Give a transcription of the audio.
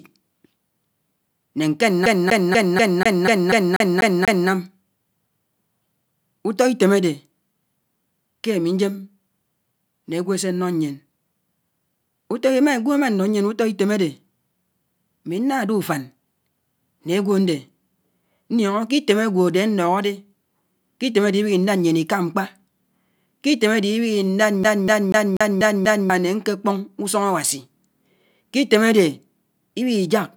ne nké ñam uto item ádè ke ami ñjém ne agwo ase año ñyièn agwo ama año ñyien item ade ami nna ade ufáñ ne uto ágwò ándè mòñgo kè item ágwò ádè ámoho ádè ki item iwihi ilád ñyien iká mkpa, ki item ade iwihi ìlád ñe ñke kopñg usung Awasi ki item ade iwihi ijak